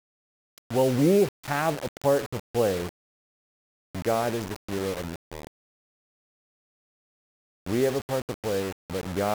Well, we have a part to play, God is the hero of the story. We have a part to play, but God